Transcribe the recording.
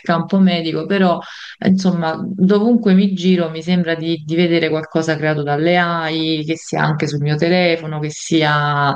campo medico, però. Insomma, dovunque mi giro mi sembra di, di vedere qualcosa creato dalle AI, che sia anche sul mio telefono, che sia